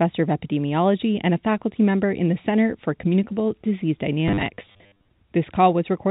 Professor of Epidemiology and a faculty member in the Center for Communicable Disease Dynamics. This call was recorded